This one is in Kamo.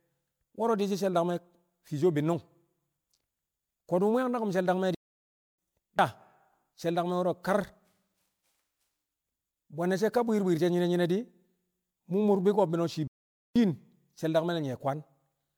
wo̱ro̱ di̱ shɪ she̱l dangme̱ fiiso bi̱nnu̱ng ko̱dṵ mu̱ yang daku̱m she̱l dangme̱ nta she̱l dangme̱ wo̱ro̱ kar bo̱nashe̱ ka bwi̱i̱r bwi̱i̱r nyine nyine di̱ mu̱ mu̱r bi̱ ko̱bbino shii Din she̱l dangme̱ le̱ nyi̱ye̱ kwaan,